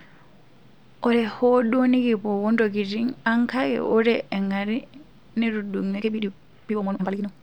Ore hoo duo nikipwo wontokitin ang kake wore engari netudunge keibidi piwomonu empalikino.